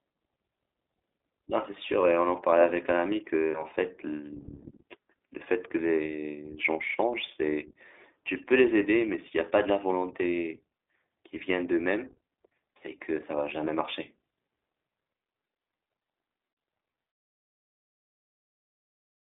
Non, c'est sûr, et on en parlait avec un ami que, en fait, l- le fait que les gens changent, c'est tu peux les aider, mais s'il n'y a pas de la volonté qui vient d'eux-mêmes, c'est que ça va jamais marcher.